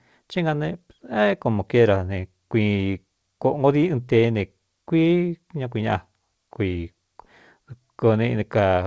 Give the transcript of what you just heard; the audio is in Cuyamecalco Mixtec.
thé é na neaé ko mo kérā ne kuiin koꞌo ngo di ɨ teé ne kuií ña kui ñaꞌa kui dɨko ne ka